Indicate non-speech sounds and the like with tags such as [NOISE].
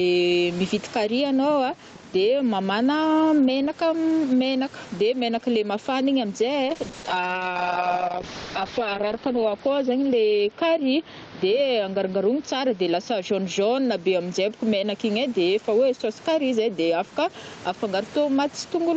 [HESITATION] mividy carry enao a, de mamana menaka-menaka-, de menaka le mafagna igny aminjai [HESITATION] afa-ararakanô akao zagny le carry de angarongarogny tsara de lasa jaune jaune be aminjai bonko menaka igny e de efa oe saosy carry zegny de afaka afangaro tômaty sy tongolo